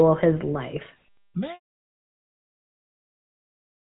his life. Man, I love St. Patrick.